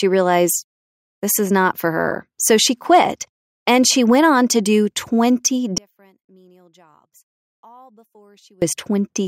realized this is not for her. So she quit and she went on to do 20 different menial jobs, all before she was 23